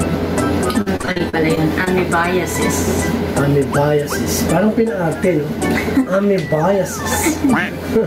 Mali pala yun. Amoebiasis. Amebiasis. Parang pinaarte, no? Amebiasis.